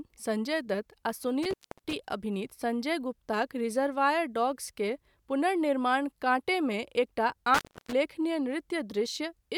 सञ्जय दत्त आ सुनील अभिनीत सञ्जय गुप्ताक 'रिजर्वायर डॉग्स'क पुनर्निर्माण 'कांटे' मे एकटा उल्लेखनीय नृत्य दृश्य